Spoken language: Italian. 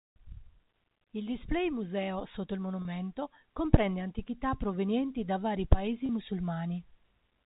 Il display museo sotto il monumento comprende antichità provenienti da vari paesi musulmani.